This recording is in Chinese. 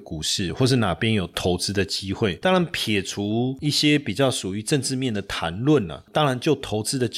股市，或是哪边有投资的机会？当然，撇除一些比较属于政治面的谈论啊，当然，就投资的角